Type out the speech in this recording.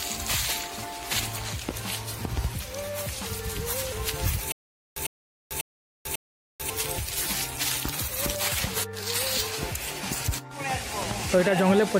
तो यहाँ तो जंगले